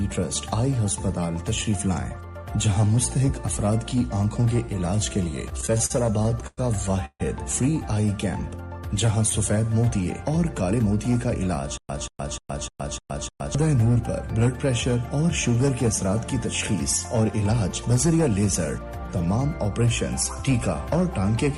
trust eye अस्पताल तशरीफ लाएं जहाँ मुस्तक अफराद की आँखों के इलाज के लिए फैसलाबाद का वाहिद फ्री आई कैंप जहाँ सफेद मोतिये और काले मोतिये का इलाज पर्दे नूर पर ब्लड प्रेशर और शुगर के असरात की तशखीस और इलाज बजरिया लेजर तमाम ऑपरेशन टीका और टांके